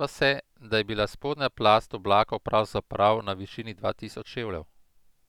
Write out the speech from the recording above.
se, da je bila spodnja plast oblakov pravzaprav na višini dva tisoč čevljev.